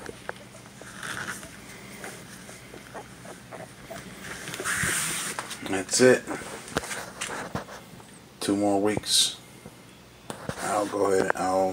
That's it. Two more weeks. I'll go ahead and I'll